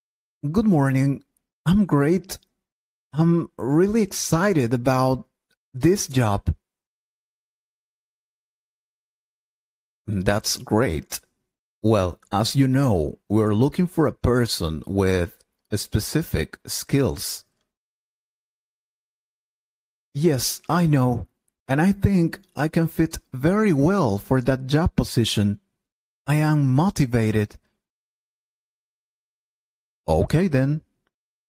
Good morning. I'm great. I'm really excited about this job. That's great. Well, as you know, we're looking for a person with specific skills. Yes, I know, and I think I can fit very well for that job position. I am motivated. Okay then,